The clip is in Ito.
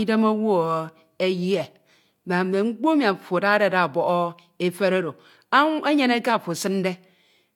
idem owu eyie ma mme mkpo emi afo adade ada ọbọk efere oro. Enyene eke afo esinde